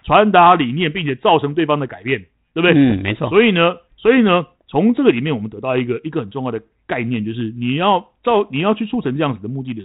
传达理念，并且造成对方的改变？对不对？嗯，没错。所以呢，所以呢。从这个里面，我们得到一个一个很重要的概念，就是你要造，你要去促成这样子的目的的